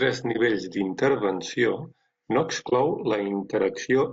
tres nivells d'intervenció no exclou la interacció